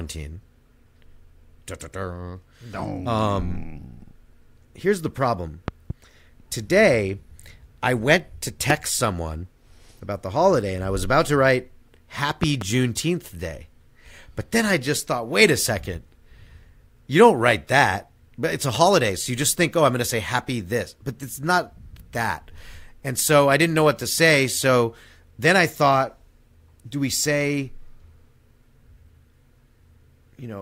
quarantine. Um, here's the problem. Today, I went to text someone about the holiday, and I was about to write "Happy Juneteenth Day," but then I just thought, wait a second. You don't write that but it's a holiday, so you just think, oh, I'm going to say happy this, but it's not that. And so I didn't know what to say. So then I thought, do we say, you